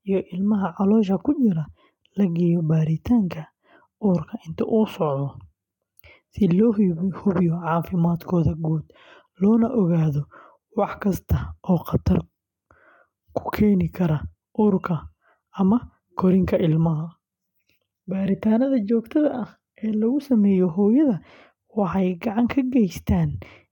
iyo ilmaha caloosha ku jira la geeyo baaritaanka uurka inta uu socdo, si loo hubiyo caafimaadkooda guud, loona ogaado wax kasta oo khatar ku keeni kara uurka ama korriinka ilmaha. Baaritaannada joogtada ah ee lagu sameeyo hooyada waxay gacan ka geystaan